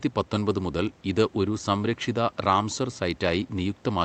പത്തൊമ്പത് മുതൽ ഇത് ഒരു സംരക്ഷിത റാംസർ സൈറ്റായി നിയുക്തമാക്കിയിട്ടുണ്ട്.